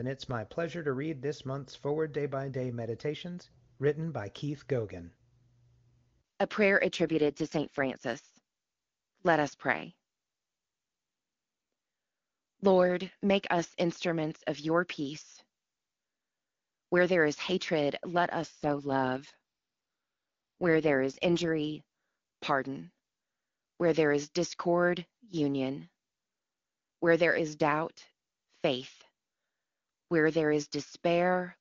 and it's my pleasure to read this month's Forward Day by Day Meditations, written by Keith Gogan. A prayer attributed to St. Francis. Let us pray. Lord, make us instruments of your peace. Where there is hatred, let us sow love. Where there is injury, pardon. Where there is discord, union. Where there is doubt, faith. Where there is despair,